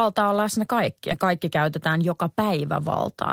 valta on läsnä kaikkialla me kaikki käytetään joka päivä valtaa.